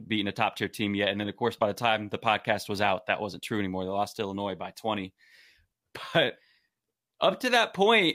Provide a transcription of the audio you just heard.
beaten a top tier team yet. And then, of course, by the time the podcast was out, that wasn't true anymore. They lost to Illinois by 20. But up to that point,